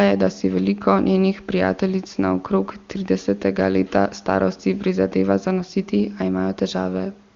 je, da si veliko njenih prijateljic okrog tridesetega leta starosti prizadeva zanositi, a imajo težave.